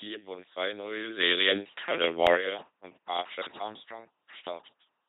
wurden zwei neue Serien, "Eternal Warrior" und "Archer and Armstrong", gestartet.